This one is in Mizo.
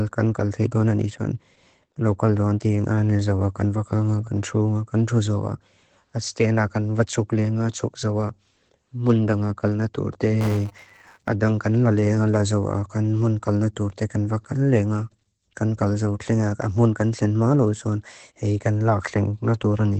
kan kal thei duanani chuan lokal duanti inga ayan jawa kan vakala nga kan tru nga kan tru jawa as tena kan vatsuk leana chuk jawa mun danga kal na tur te hei adang kan lo leana la jawa kan mun kal na tur te kan vakala leana kan kal jawa tleana amun kan ten maa loosuan hei kan laak ling na turani